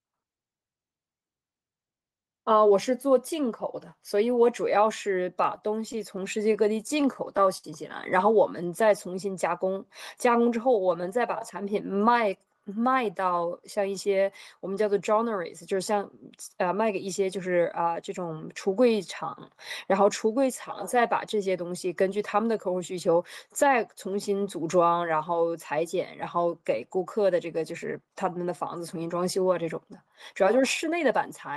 啊，我是做进口的，所以我主要是把东西从世界各地进口到新西兰，然后我们再重新加工，加工之后我们再把产品卖卖到像一些我们叫做 joineries，就是像呃卖给一些就是啊、这种橱柜厂，然后橱柜厂再把这些东西根据他们的客户需求再重新组装，然后裁剪，然后给顾客的这个就是他们的房子重新装修啊这种的，主要就是室内的板材，